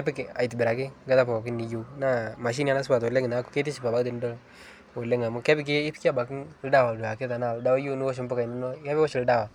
kepik aitibiraki nkata pookin niyeu naa mashini ana supat oleng' naaku ketiship abaki tinidol oleng' amu kepiki si abaki ldawa duake tanaa ldawa iyeu niwosh mbuka inono iwosh ldawa